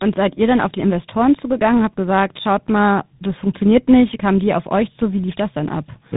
Und seid ihr dann auf die Investoren zugegangen, habt gesagt, schaut mal, das funktioniert nicht, kamen die auf euch zu, wie lief das dann ab?